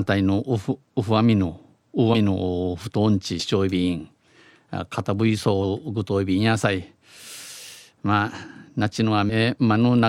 たりのおふおふわみのおわみの布団地長いびん片部いソルぐといびん野菜まあなちの雨間の